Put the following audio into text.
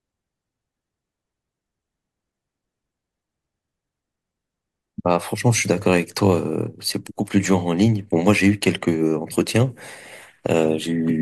bah franchement, je suis d'accord avec toi. euh, c'est beaucoup plus dur en ligne. Bon, moi, j'ai eu quelques euh, entretiens. Euh, j'ai eu